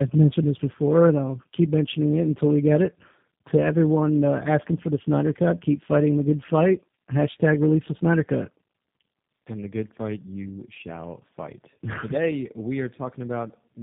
have mentioned this before, and I'll keep mentioning it until we get it. To everyone uh, asking for the Snyder Cut, keep fighting the good fight. Hashtag release the Snyder Cut. And the good fight you shall fight. Today we are talking about